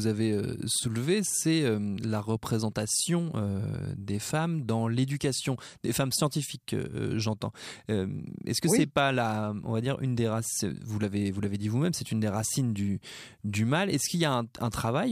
avez euh, soulevé, c'est euh, la représentation des femmes dans l'éducation, des femmes scientifiques, j'entends. Est-ce que ce c'est pas là, on va dire, une des racines, vous l'avez dit vous-même, c'est une des racines du, du mal. Est-ce qu'il y a un, travail